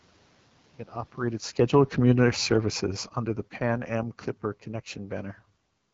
It operated scheduled commuter services under the "Pan Am Clipper Connection" banner.